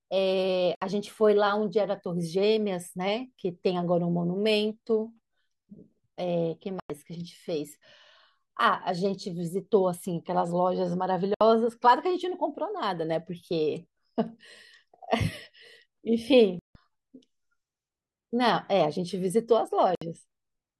é, a gente foi lá onde era a Torres Gêmeas, né? Que tem agora um monumento. É, que mais que a gente fez? Ah, a gente visitou, assim, aquelas lojas maravilhosas. Claro que a gente não comprou nada, né? Porque, enfim, não, é, a gente visitou as lojas.